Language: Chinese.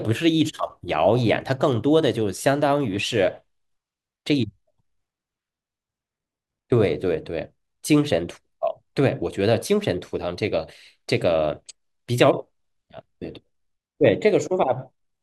不是一场表演，它更多的就相当于是这一，对对对，精神图腾。对，我觉得精神图腾这个这个比较，啊，对对对，这个说法